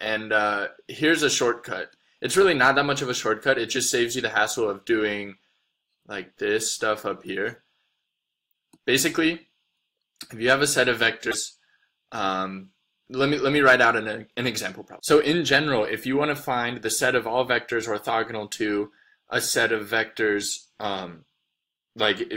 And uh, here's a shortcut. It's really not that much of a shortcut. It just saves you the hassle of doing like this stuff up here. Basically, if you have a set of vectors, um, let me let me write out an, an example problem. So in general, if you want to find the set of all vectors orthogonal to a set of vectors um, like